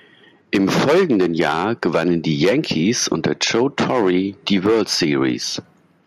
Im folgenden Jahr gewannen die Yankees unter Joe Torre die World Series.